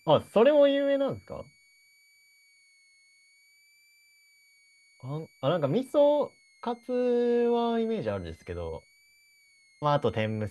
あ、それも有名なんですかあん、あ、なんか味噌カツはイメージあるんですけど、まあ、あと天む